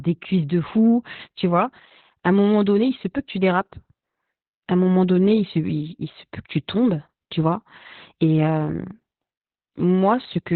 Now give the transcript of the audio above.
des cuisses de fou, tu vois. À un moment donné, il se peut que tu dérapes. À un moment donné, il se, se peut que tu tombes, tu vois. Et moi, ce que